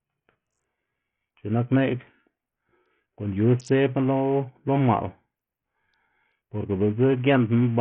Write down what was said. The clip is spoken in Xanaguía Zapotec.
X̱i'k nak ne'g gu'n yu sdzebma lo lo ma'l, porke bi'ldsa gie'ndnama ba